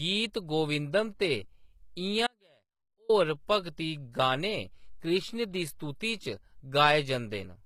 गीत गोविंदम ते इʼयां होर भगती गाने कृष्ण दी स्तुति च गाए जंदे न।